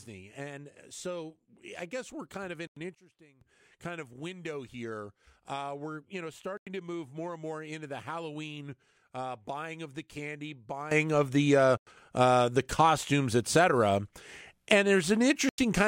Disney. And so I guess we're kind of in an interesting kind of window here. Uh, we're, you know, starting to move more and more into the Halloween uh, buying of the candy, buying of the uh, uh, the costumes, etc. And there's an interesting kind